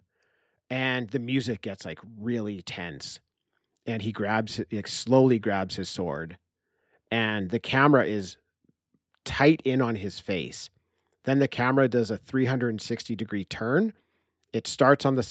And the music gets like really tense. And he grabs, like slowly grabs his sword. And the camera is tight in on his face. Then the camera does a 360 degree turn. It starts on the